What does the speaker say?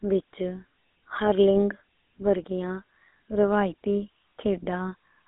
وچ ہرلنگ ورگیاں روایتی کھیڑاں،